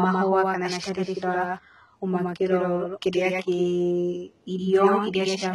mahũa kana citarĩ cirauma kĩro kĩrĩa kĩ irio irĩa